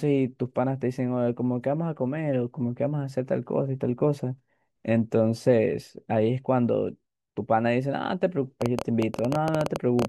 y tus panas te dicen, oye, como que vamos a comer, o como que vamos a hacer tal cosa y tal cosa. Entonces, ahí es cuando tu pana dice, no, no te preocupes, yo te invito, no, no te preocupes,